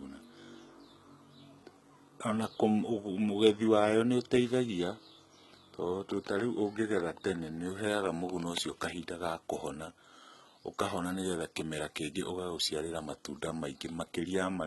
mĩguna. Ona ũgethi wayo nĩ ũteithagia, ta rĩu ũngĩgetha tene nĩũheyaga mũguna ũcio kahinda ga kũhona, ũkahona nĩgetha kĩmera kĩngĩ ũgagũciarĩra matunda makĩria wa